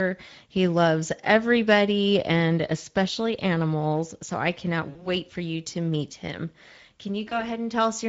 He loves everybody and especially animals, so I cannot wait for you to meet him. Can you go ahead and tell us your